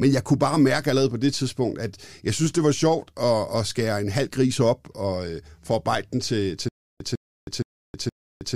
Men jeg kunne bare mærke allerede på det tidspunkt, at jeg synes, det var sjovt at, at skære en halv gris op og øh, forarbejde den til, til